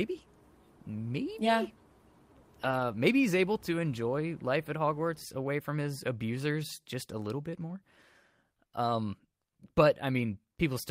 Maybe, maybe. Yeah. Uh, maybe he's able to enjoy life at Hogwarts away from his abusers just a little bit more. Um, but I mean, people still